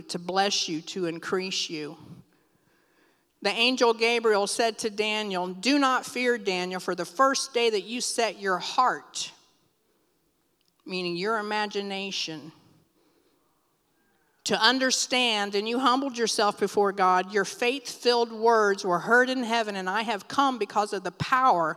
to bless you to increase you the angel gabriel said to daniel do not fear daniel for the first day that you set your heart meaning your imagination, to understand, and you humbled yourself before God. Your faith filled words were heard in heaven, and I have come because of the power